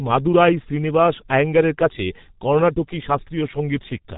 মাদুরাই, শ্রীনিবাস, আয়েঙ্গারের কাছে, কর্ণাটকি শাস্ত্রীয় সঙ্গীত শিক্ষা